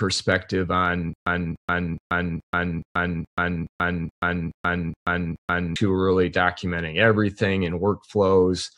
perspective on too early, documenting everything and workflows.